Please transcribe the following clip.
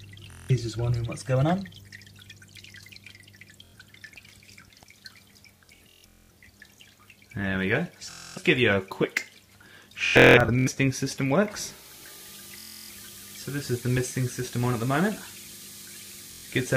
he's just wondering what's going on. There we go. So just give you a quick show you how the misting system works. So this is the misting system on at the moment. Gets